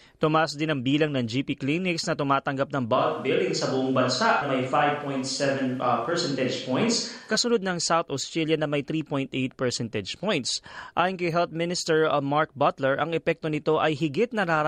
Tumaas din ang bilang ng GP clinics na tumatanggap ng bulk billing sa buong bansa. may 5.7 uh, ah, percentage points, kasunod ng South Australia na may 3.8 percentage points. Ayon kay Health Minister ah, Mark Butler, ang epekto nito ay higit na